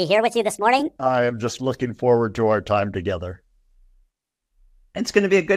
here with you this morning. I am just looking forward to our time together. It's going to be a good